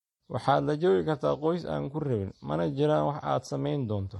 Waxaad la joogi kartaa qoys aan ku rabin, mana jiraan wax aad sameyn doonto